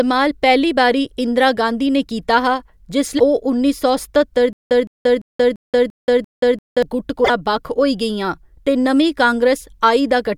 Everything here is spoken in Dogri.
इस्तेमाल पैह्‌ली बारी इंदिरा गाँधी ने कीता हा जिसलै ओह्‌‌ उन्नी सौ सत्ततर गुट बक्ख होई गेइआं ते नमीं कांग्रेस आई दा